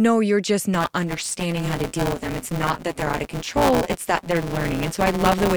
no, you're just not understanding how to deal with them. It's not that they're out of control, it's that they're learning. And so I love the way